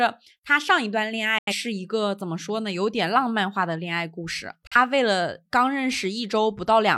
他上一段恋爱是一个怎么说呢？有点浪漫化的恋爱故事。他为了刚认识一周不到两